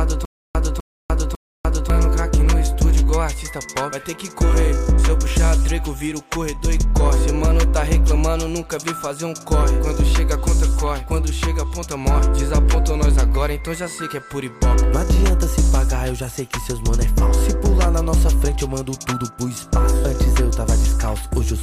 Cozinhando crack no estúdio igual artista pop Vai ter que correr, se eu puxar a Draco Vira o corredor e corre Se mano tá reclamando, nunca vi fazer um corre Quando chega a conta corre, quando chega a ponta morre Desapontou nós agora, então já sei que é por ibope Não adianta se pagar, eu já sei que seus mano é falso Se pular na nossa frente eu mando tudo pro espaço Antes eu tava descalço, hoje eu